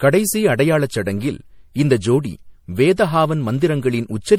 கடைசி அடையாளச் சடங்கில், இந்த ஜோடி வேத ஹாவன் மந்திரங்களின்